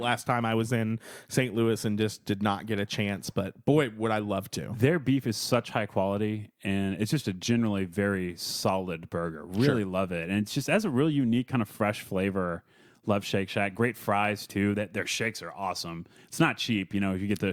last time I was in St. Louis and just did not get a chance. But boy, would I love to! Their beef is such high quality, and it's just a generally very solid burger. Really sure. love it, and it's just has a really unique kind of fresh flavor. Love Shake Shack. Great fries too. That their shakes are awesome. It's not cheap, you know. If you get the